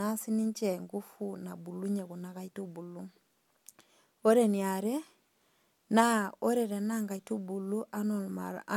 naa sininche  nguvu nabulunye kuna kaitubulu. Ore niare naa ore tenaa nkaitubulu anaa olmarag,